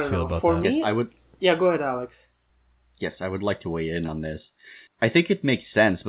feel know. about for that? Me, yes, I would Yeah, go ahead, Alex. Yes, I would like to weigh in on this. I think it makes sense,